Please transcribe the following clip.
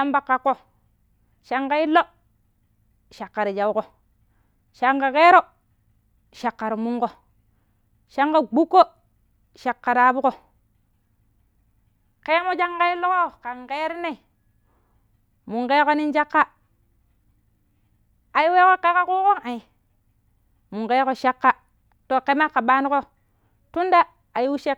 yamba ƙaƙƙo shanƙa illo̱ caƙƙa ta chauƙo shomƙa ƙeero̱ caƙƙa ta mungƙo shanƙa gbukko caƙƙa ta abƙo ƙe mo̱ shi ke illuƙo ƙen ƙeerinai, mun ƙeeƙo no̱ng caƙƙa a yu weeƙo ƙe ƙa ƙuuƙom ai, munƙeeƙo caƙƙa to, ƙe maa ƙe ɓaanuƙo tunda a yu wecce